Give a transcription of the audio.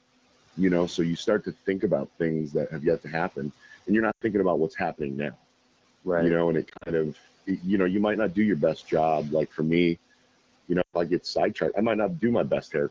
You know, so you start to think about things that have yet to happen and you're not thinking about what's happening now right you know and it kind of you know you might not do your best job like for me you know i get sidetracked i might not do my best